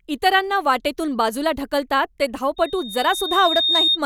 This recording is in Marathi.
इतरांना वाटेतून बाजूला ढकलतात ते धावपटू जरासुद्धा आवडत नाहीत